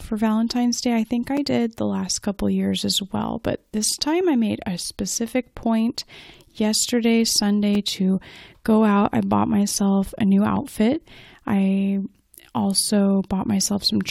for Valentine's Day. I think I did the last couple years as well, but this time I made a specific point yesterday, Sunday, to go out. I bought myself a new outfit. I also bought myself some